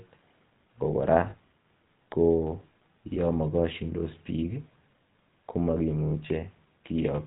ago kora ko yomokosyindos bik ii ko maimuch kiyokto